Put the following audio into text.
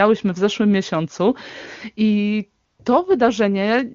omawiałyśmy w zeszłym miesiącu. I to wydarzenie